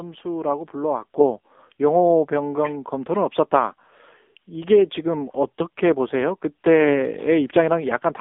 오염수라고 불러왔고 용어 변경 검토는 없었다. 이게 지금 어떻게 보세요? 그때의 입장이랑 약간